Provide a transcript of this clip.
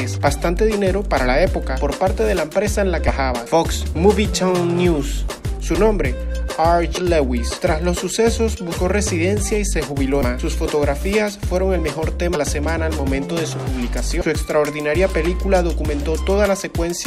bastante dinero para la época, por parte de la empresa en la que trabajaba, Fox Movie Town News. Su nombre, R.G. Lewis. Tras los sucesos, buscó residencia y se jubiló Panamá. Sus fotografías fueron el mejor tema la semana al momento de su publicación. Su extraordinaria película documentó toda la secuencia